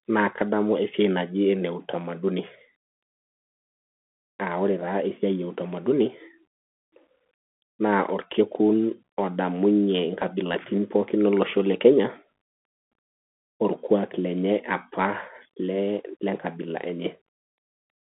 naa kadamu esiai naji ene  utamaduni. Aaore taa esiai e utamaduni naa olkekun odamunye inkabilaritin pookin olosho le kenya orkwaak lenye apa lee lenkabila enye,